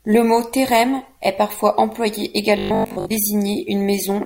Le mot terem est parfois employé également pour désigner une maison